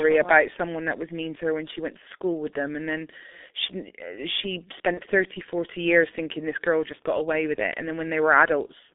about someone that was mean to her when she went to school with them, and then she she spent 30, 40 years thinking this girl just got away with it. And then when they were adults,